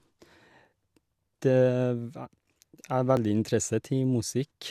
det v æ Jeg er veldig interessert i musikk.